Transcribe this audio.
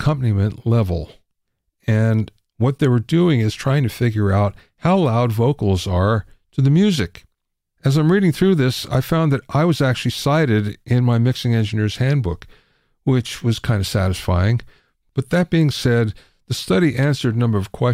accompaniment level. And what they were doing is trying to figure out how loud vocals are to the music. As I'm reading through this, I found that I was actually cited in my Mixing Engineer's Handbook, which was kind of satisfying. But that being said, the study answered a number of